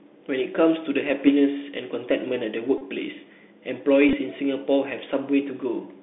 when it comes to the happiness and contentment at the workplace employees in Singapore have some way to go